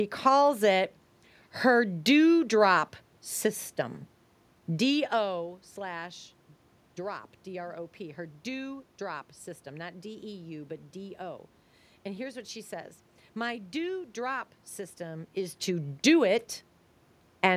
calls it her dewdrop system. D O slash drop, D R O P, her do drop system, not D E U, but D O. And here's what she says My do drop system is to do it and